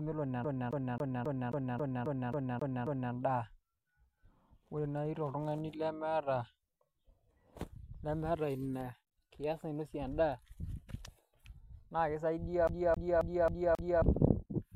kitamelon endaa. Ore nai toltung'ani lemeeta, lemeeta ina kias nainosie endaa, na kisaidia oleng',petum